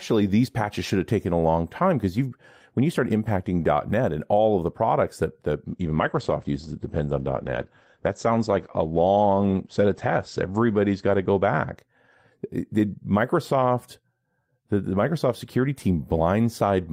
actually these patches should have taken a long time because you when you start impacting .NET and all of the products that that even Microsoft uses that depends on .NET, that sounds like a long set of tests. Everybody's got to go back. Did Microsoft the, the Microsoft security team blindside